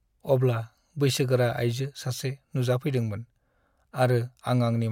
अब्ला बैसोगोरा आयजो सासे नुजाफैदोंमोन, आरो आं आंनि